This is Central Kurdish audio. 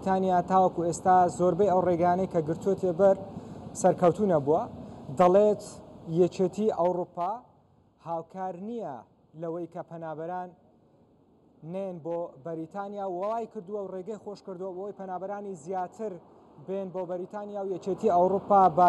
بەریتانیا تاوەکو ئێستا زۆربەی ئەو ڕێگانەی کە گرتوتێ بەر سەرکەوتو نەبووە دەڵێت یەکێتی ئەوروپا هاوکار نییە لەوەی کە پەنابەران نێن بۆ بەریتانیا وڵای کردووە و ڕێگەی خۆش کردووە بۆی پەنابەرانی زیاتر بێن بۆ بەریتانیا و یەکێتی ئەوروپا بە